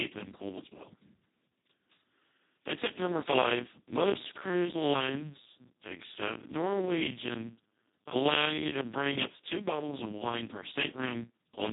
keep them cool as well. And tip number five most cruise lines, except Norwegian, allow you to bring up to two bottles of wine per stateroom on